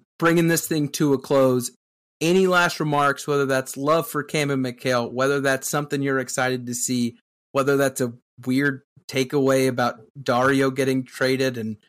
bringing this thing to a close, any last remarks, whether that's love for Cam and Mikal, whether that's something you're excited to see, whether that's a weird takeaway about Dario getting traded and